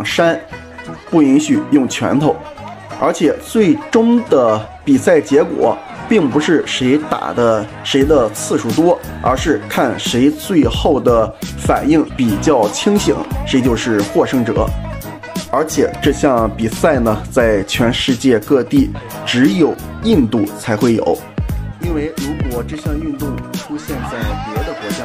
扇，不允许用拳头。而且最终的比赛结果并不是谁打的谁的次数多，而是看谁最后的反应比较清醒，谁就是获胜者。而且这项比赛呢，在全世界各地只有印度才会有。因为如果这项运动出现在别的国家，